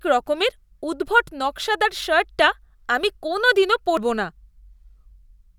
সাঙ্ঘাতিক রকমের উদ্ভট নকশাদার শার্টটা আমি কোনওদিনও পরতে পারবো না।